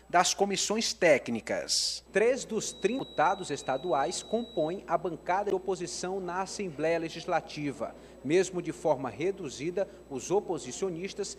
das comissões técnicas. Três dos 30 deputados estaduais compõem a bancada oposição na Assembleia Legislativa. Mesmo de forma reduzida, os oposicionistas